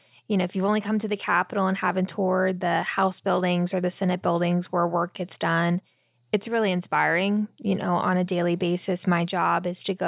you know, if you've only come to the Capitol and haven't toured the House buildings or the Senate buildings where work gets done, it's really inspiring. You know, on a daily basis, my job is to